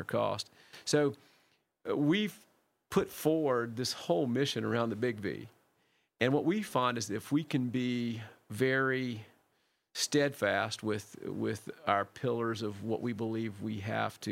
cost. So uh, we've put forward this whole mission around the Big V. And what we find is that if we can be very steadfast with with our pillars of what we believe we have to